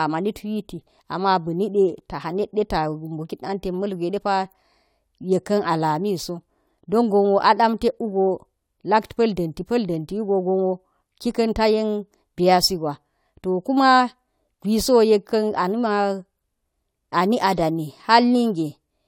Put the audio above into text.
bamani hwiti ama bi nide ta hannet de ta mbokit an tan ma̱l gwe depa yekan a lami wu so don gon wo a dam tak wu go lak pal dan ti pa̱l danti wu go gon wo ki kan ta yan ba si gwa to kuma gwisi wo yekan amma a mi adani halnigre